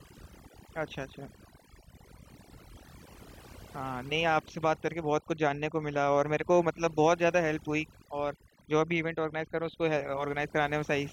अच्छा अच्छा हाँ नहीं आपसे बात करके बहुत कुछ जानने को मिला और मेरे को मतलब बहुत ज्यादा हेल्प हुई और जो भी इवेंट ऑर्गेनाइज करो उसको ऑर्गेनाइज कराने में सही